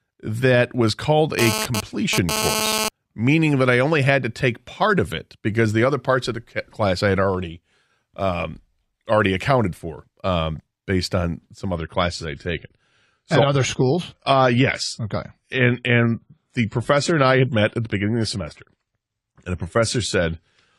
that was called a completion course, meaning that I only had to take part of it because the other parts of the class I had already um, already accounted for um, based on some other classes I'd taken. So, at other schools? Uh, yes. Okay. And and the professor and I had met at the beginning of the semester, and the professor said,